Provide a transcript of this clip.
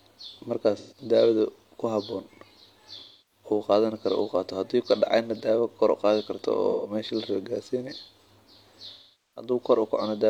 kadib uu daawa qaato haduu kacay na daawo